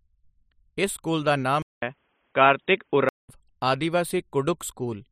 ਇਸ ਸਕੂਲ ਦਾ ਨਾਮ ਹੈ ਕਾਰਤਿਕ ਉਰਾਂਵ ਆਦਿਵਾਸੀ ਕੁਡੁਖ ਸਕੂਲ।